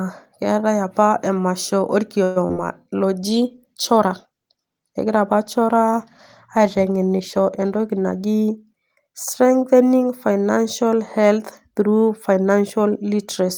keatai opa emasho olkioma loji Chora. Egira opa Chora aiteng'enisho entoki najii strengthening financial health through financial literacy.